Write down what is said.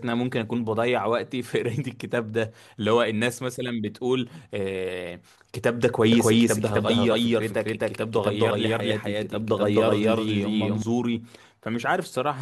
ان انا ممكن اكون بضيع وقتي في قرايه الكتاب ده اللي هو الناس مثلا بتقول آه الكتاب ده كويس الكتاب ده هغير فكرتك الكتاب ده غير لي حياتي الكتاب ده غير لي منظوري فمش عارف الصراحه